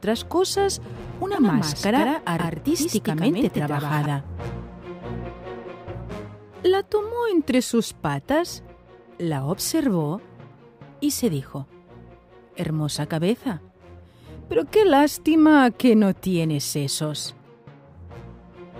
otras cosas, una máscara artísticamente trabajada. La tomó entre sus patas, la observó y se dijo, Hermosa cabeza, pero qué lástima que no tienes esos.